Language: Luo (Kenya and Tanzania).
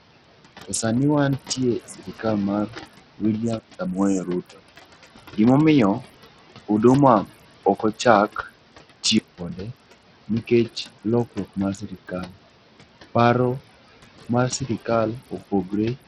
to sani wantie e sirikal mar William Samoe Ruto. Gimomiyo Huduma okochak tiyo kode, nikech lokruok mar sirikal. Paro mar sirikal opogre,